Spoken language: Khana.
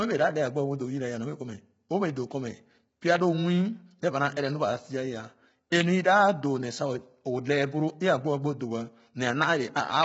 é bee doo kɔ mɛ pya nwii é ba na ɛrɛ nu baa si aya e-nwi da doo ne sa o lɛɛ boro e a gboagbo dogo ne a naa le a aa